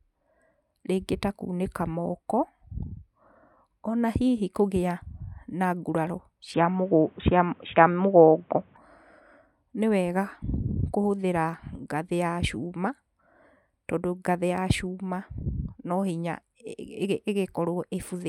rĩngĩ ta kunĩka moko, ona hihi kũgĩa na nguraro cia cia mũgongo. Nĩwega kũhũthĩra ngathĩ ya cuma, tondũ ngathĩ ya cuma no hinya ĩgĩkorwo